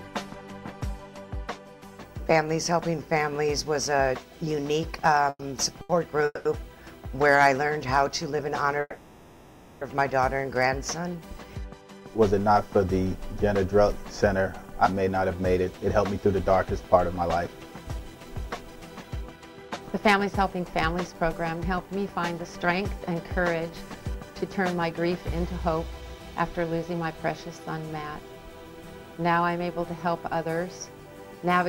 Families Helping Families was a unique um, support group where I learned how to live in honor of my daughter and grandson. Was it not for the Jenna Druck Center, I may not have made it. It helped me through the darkest part of my life. The Families Helping Families program helped me find the strength and courage to turn my grief into hope after losing my precious son, Matt. Now I'm able to help others navigate